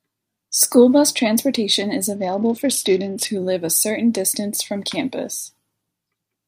School bus transportation is available for students who live a certain distance from campus.